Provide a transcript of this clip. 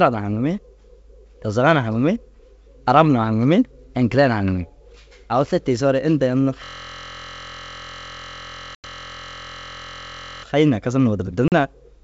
na haŋimmi dazaga na haŋimmi arab na haŋimmi eŋgile na haŋimmi. Au te tiisoore inta ai unnu hayin ai kisar numa duro dir na